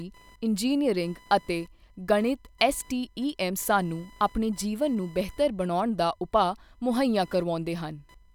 , Engineering ਅਤੇ ਗਣਿਤ STEM ਸਾਨੂੰ ਆਪਣੇ ਜੀਵਨ ਨੂੰ ਬਿਹਤਰ ਬਣਾਉਣ ਦਾ ਉਪਾਅ ਮੁਹੱਇਆ ਕਰਵਾਉਂਦੇ ਹਨ।